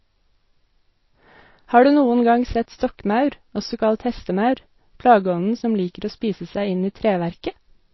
Har du noen gang sett stokkmaur, også kalt hestemaur, plageånden som liker å spise seg inn i treverket?